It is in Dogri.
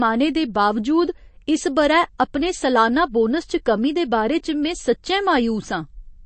कमाने दे बावजूद, इस ब'रै अपने सलाना बोनस च कमी दे बारे च में सच्चैं मायूस आं।